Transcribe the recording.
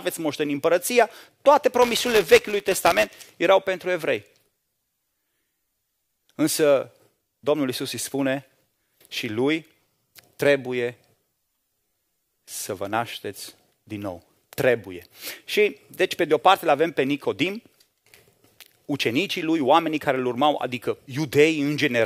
veți moșteni împărăția, toate promisiunile Vechiului Testament erau pentru evrei. Însă Domnul Isus îi spune și lui, trebuie să vă nașteți din nou. Trebuie. Și, deci, pe de o parte, îl avem pe Nicodim, ucenicii lui, oamenii care îl urmau, adică iudei în general